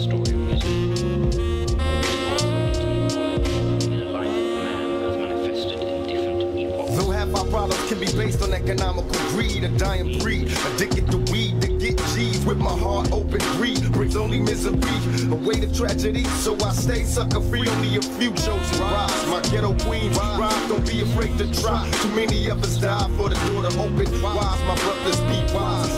Though half our problems can be based on economical greed, a dying breed, addicted to weed to get G's with my heart open, greed brings only misery, a way to tragedy. So I stay sucker free. Only a few chosen rise. My ghetto queens rise be afraid to try. Too many of us die for the door to open. Wise, my brothers, be wise.